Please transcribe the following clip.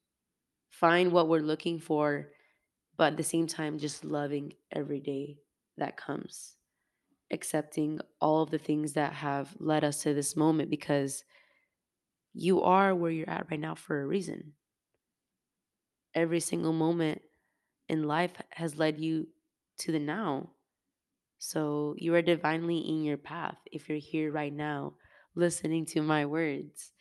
find what we're looking for but at the same time just loving every day that comes accepting all of the things that have led us to this moment because you are where you're at right now for a reason every single moment in life has led you to the now so you are divinely in your path if you're here right now listening to my words